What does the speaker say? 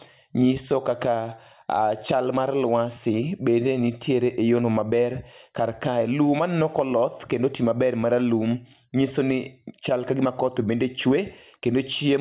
nyiso kaka chal mar luasi bende nitiere eyorno maber. Kar kae lum maneno koloth kendo oti maber maralum, nyiso ni chal kagima koth bende chwe kendo chiemo